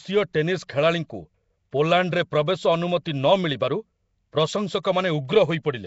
ରୁଷୀୟ ଟେନିସ୍ ଖେଳାଳିଙ୍କୁ ପୋଲାଣ୍ଡରେ ପ୍ରବେଶ ଅନୁମତି ନ ମିଳିବାରୁ ପ୍ରଶଂସକମାନେ ଉଗ୍ର ହୋଇପଡ଼ିଲେ।